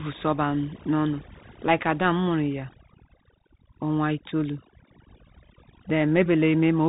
obu toba nuno like ada m owah itolu thwn nmebele